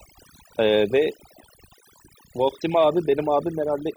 E, ve Wolf Team abi benim abim herhalde